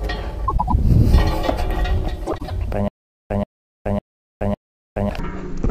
Понятно.